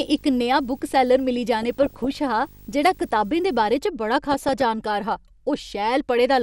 इक नेहा बुकसैल्लर मिली जाने पर खुश हा जेह्ड़ा कताबें दे बारे च बड़ा खासा जानकार हा। ओह् शैल पढ़े दा